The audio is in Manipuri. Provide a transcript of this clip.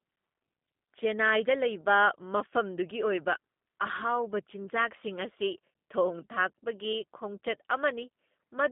ꯆꯦꯟꯅꯥꯏꯗ ꯂꯩꯕ ꯃꯐꯝꯗꯨꯒꯤ ꯑꯣꯏꯕ ꯑꯍꯥꯎꯕ ꯆꯤꯟꯖꯥꯛꯁꯤꯡ ꯑꯁꯤ ꯊꯣꯡ ꯊꯥꯛꯄꯒꯤ ꯈꯣꯡꯆꯠ ꯑꯃꯅꯤ